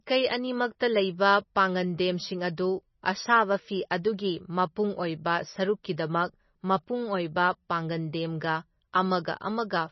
ꯃꯥꯢꯀꯩ ꯑꯅꯤꯃꯛꯇ ꯂꯩꯕ ꯄꯥꯡꯉꯟꯗꯦꯝꯁꯤꯡ ꯑꯗꯨ ꯑꯁꯥꯕ ꯐꯤ ꯑꯗꯨꯒꯤ ꯃꯄꯨꯡꯑꯣꯏꯕ ꯁꯔꯨꯛꯀꯤꯗꯃꯛ ꯃꯄꯨꯡꯑꯣꯏꯕ ꯄꯥꯡꯉꯟꯗꯦꯝꯒ ꯑꯃꯒ ꯑꯃꯒ